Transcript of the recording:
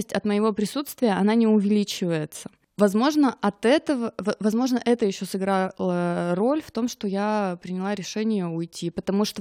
от моего присутствия, она не увеличивается. Возможно, от этого, возможно, это еще сыграло роль в том, что я приняла решение уйти, потому что